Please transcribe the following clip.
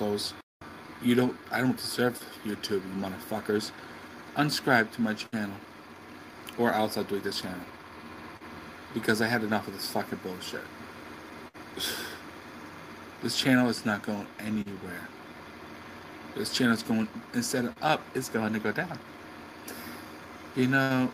assholes. You don't, I don't deserve YouTube, you motherfuckers. Unsubscribe to my channel, or else I'll delete this channel. Because I had enough of this fucking bullshit. This channel is not going anywhere. This channel is going, instead of up, it's going to go down. You know,